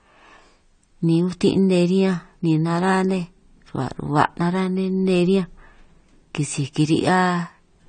ni utin' nne riñanj, ni nara nej ba' ba' nara' nej nne riñanj kisij kiri'hia